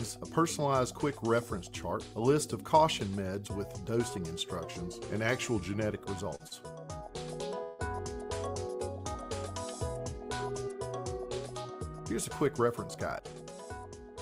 a personalized quick reference chart, a list of caution meds with dosing instructions, and actual genetic results. Here's a quick reference guide.